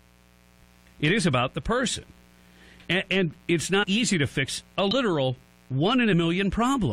It is about the person. And, and it's not easy to fix a literal one in a million problem.